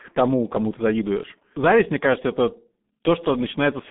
тому, кому ты завидуешь. Зависть, мне кажется, это то, что начинается с